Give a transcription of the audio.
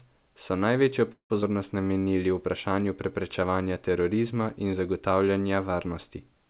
so največjo pozornost namenili vprašanju preprečevanja terorizma in zagotavljanja varnosti.